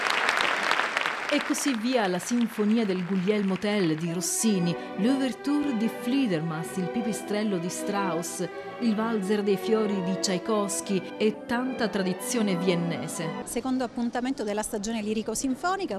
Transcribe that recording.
E così via la sinfonia del Guglielmo Tell di Rossini, l'ouverture di Fliedermas, il pipistrello di Strauss, il valzer dei fiori di Tchaikovsky e tanta tradizione viennese. Secondo appuntamento della stagione lirico-sinfonica,